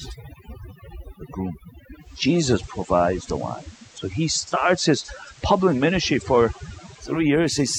right? the groom. Jesus provides the wine. So he starts his public ministry for three years. He's